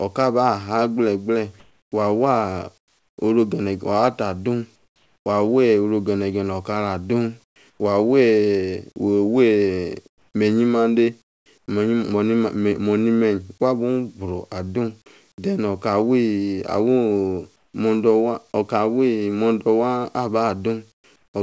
Oka ba ha gble gble, wu bua oru ogene wu bi ata adun, wa wi oru ogenegene okara adun. Wa wi me̱nyi mande, mona me̱nyi wa bu bru adun, oka wi mo̱ndo̱ waan aba dum.